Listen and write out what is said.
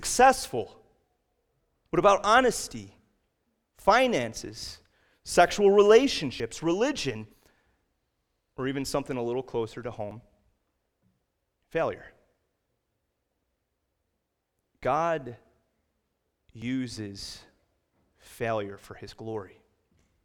successful? What about honesty, finances, sexual relationships, religion, or even something a little closer to home? Failure. God uses failure for his glory.